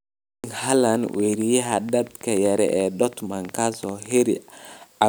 Erling Braut Haaland: Weeraryahanka da'da yar ee Dortmund kaas oo heer